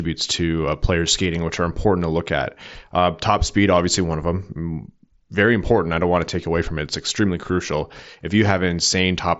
attributes to a uh, players skating, which are important to look at. Uh, top speed, obviously, one of them very important. I don't want to take away from it. It's extremely crucial. If you have insane top